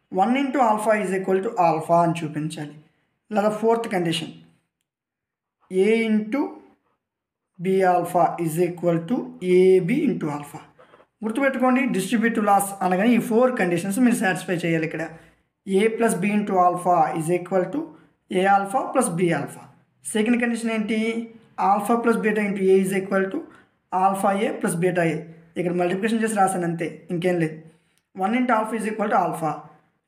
one into alpha is equal to alpha అని చూపించాలి లేదా fourth condition A into B alpha is equal to AB into alpha గుర్తుపెట్టుకోండి distributive laws అనగానే ఈ four conditions మీరు satisfy చేయాలి ఇక్కడ A plus B into alpha is equal to A alpha plus B alpha second condition ఏంటి alpha plus beta into A is equal to alpha A plus beta A ఇక్కడ multiplication చేసి రాశాను అంతే ఇంకేం లేదు one into alpha is equal to alpha